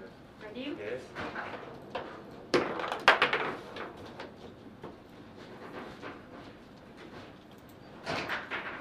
Ready? Yes.